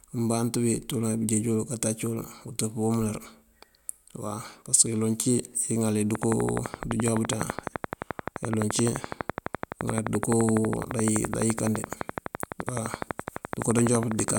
ubantú wí puran kanjeeji yël kataci yël pur uwët uwumlar. Pasëk duloŋ cí uŋal ndëkoo ndëjuwáabëţan ay duloŋ cí ŋalaţ ndëkoo ndëyëkan dí waw ndëkoo ţan juwáab ţí